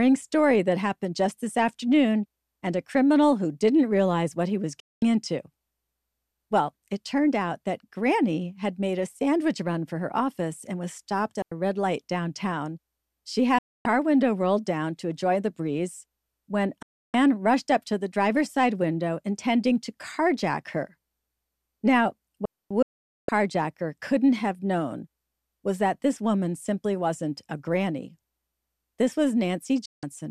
story that happened just this afternoon and a criminal who didn't realize what he was getting into. Well, it turned out that Granny had made a sandwich run for her office and was stopped at a red light downtown. She had car window rolled down to enjoy the breeze when man rushed up to the driver's side window intending to carjack her. Now, what would carjacker couldn't have known was that this woman simply wasn't a granny. This was Nancy Johnson,